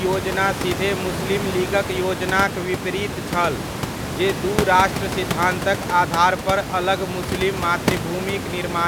योजना सीधे मुस्लिम लीगक योजनाक विपरीत छल, जे दू राष्ट्र सिद्धान्तक आधार पर अलग मुस्लिम मातृभूमिक निर्माणक